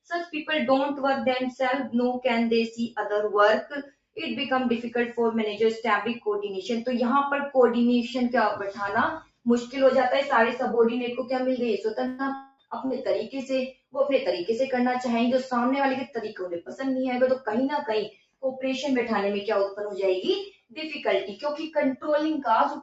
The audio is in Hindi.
such people don't work themselves no can they see other work it become difficult for manager establish coordination तो यहाँ पर कोऑर्डिनेशन क्या बैठाना मुश्किल हो जाता है सारे सबोर्डिनेट को क्या मिल रही है स्वतंत्रता अपने तरीके से वो अपने तरीके से करना चाहेंगे और सामने वाले के तरीके उन्हें पसंद नहीं आएगा तो कहीं ना कहीं कोऑपरेशन बैठाने में क्या उत्पन्न हो जाएगी डिफिकल्टी क्योंकि कंट्रोलिंग का